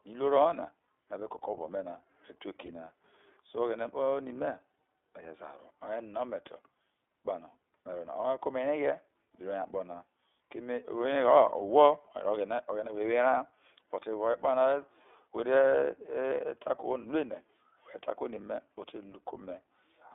luo roho me be ko oko obo me na me be ko oko obi me na me be ro thuo eki na oni me me re ye za akoho oni me oye ne, ome to ekpano me ro na, oye ko me ereghe no me bi ro yo akpo na, keme owo ereghe ohwo, oghene uhe wo era woho ekpano e e whe re ta ke ohwo no lu ene we ta ke oni ote tu ke ome